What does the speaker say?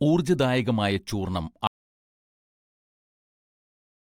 ഊർജ ദായകമായ ചൂർണ്ണം